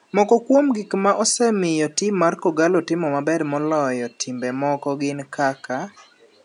Moko kuom gik ma osemiyo tim mar kogallo timo maber moloyo timbe moko gin kaka;